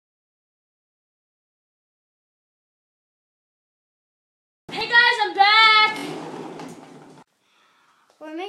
Hey guys, I'm back! We're making